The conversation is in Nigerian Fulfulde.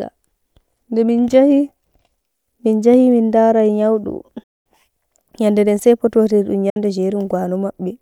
demin njahi minjahi min darai nyaudo, nyaɗereɗen sai fototiri ɗum nyande jerin gwano maɓɓe,